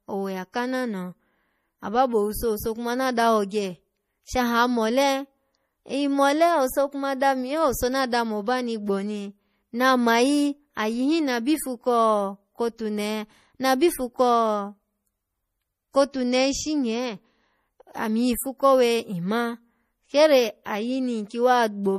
owoya kanano aba bo owuso, owuso kuma na dahogye, shahan mole nmole owuso kuma dami yo owuso na dami oba ni gbo ni na mayi, ayi hinna bifu ko-kotunehe, na bifu ko-kotunehe ishi nye ami yifu kowe nma, kene ayi ni nki wa